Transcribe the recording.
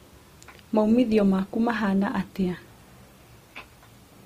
maumithio maku mahana atĩa?